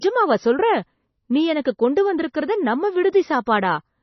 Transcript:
நிஜமாவா சொல்ற, நீ எனக்கு கொண்டு வந்துருக்கறது நம்ம விடுதி சாப்பாடா?